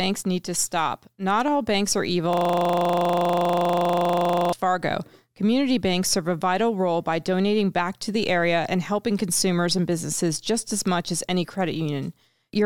banks need to stop. Not all banks are evil, Fargo. Community banks serve a vital role by donating back to the area and helping consumers and businesses just as much as any credit union. Your